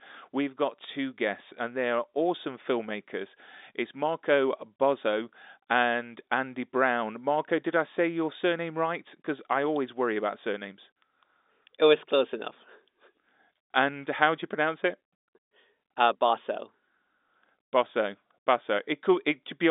we've got two guests, and they are awesome filmmakers. It's Marco Bozzo and Andy Brown. Marco, did I say your surname right? Because I always worry about surnames. It was close enough. And how do you pronounce it? Uh, Bosso. Bosso. Basso. It could, it, to be